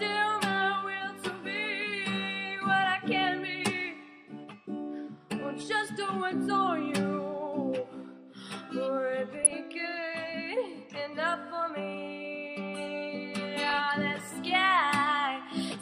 still my will to be what I can be. Or just do what's on you. Or it good enough for me. Oh, the sky